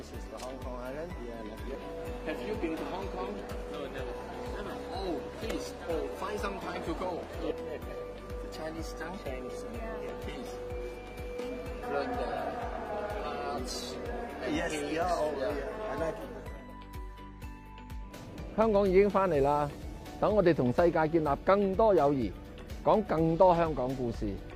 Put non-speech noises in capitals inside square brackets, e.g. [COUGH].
This is the Hong Kong Island. Yeah, lovely. Have you been to Hong Kong? No, never. Never. Oh, please. Oh, find some time to go. [LAUGHS] The Chinese town. Chinese. Yeah. yeah. Please. London. Arts. Yes. Yeah. Oh, yeah. yeah. I like it. 香港已經翻嚟啦，等我哋同世界建立更多友誼，講更多香港故事，